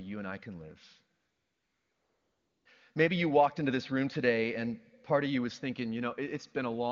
you and I can live. Maybe you walked into this room today and part of you was thinking, you know, it's been a long